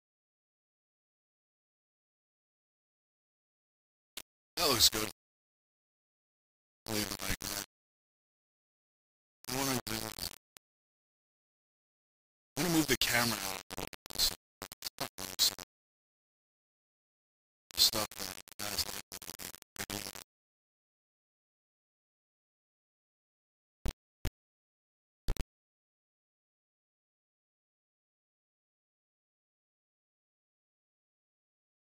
That looks good. i will leave it like that. What I do is, uh, I'm gonna move the camera out a little bit also because it's cutting off some of the the stuff that you guys liked in the video.